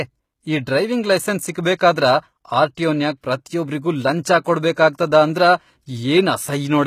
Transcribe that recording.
ಈ driving licence ಸಿಗ್ಬೇಕಾದ್ರ ಆರ್.ಟಿ.ಒ.ನ್ಯಾಗ್ ಪ್ರತಿಯೊಬ್ರಿಗೂ ಲಂಚಾ ಕೊಡಬೇಕಾಗ್ತದ ಅಂದ್ರ ಏನ್ ಅಸೈ ನೋಡ.